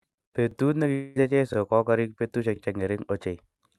Betut negigisiche cheiso kogorik betushiek chengering ochei